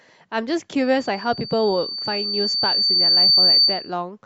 I'm just curious like how people would find new sparks in their life for like that long